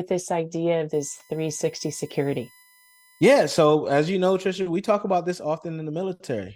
this idea of this 360 security? Yeah, so as you know, Trisha, we talk about this often in the military,